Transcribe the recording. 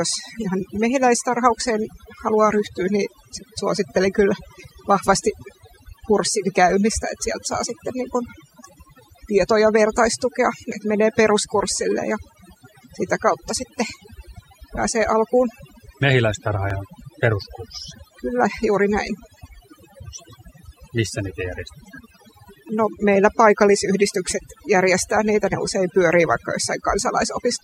jos ihan mehiläistarhaukseen haluaa ryhtyä, niin sitten suosittelen kyllä vahvasti kurssin käymistä, että sieltä saa sitten niin kun tieto- ja vertaistukea, että menee peruskurssille ja sitä kautta sitten pääsee alkuun. Mehiläistarhaajan peruskurssi. Kyllä, juuri näin. Just. Missä niitä järjestetään? No meillä paikallisyhdistykset järjestää niitä, ne usein pyörii vaikka jossain kansalaisopistojen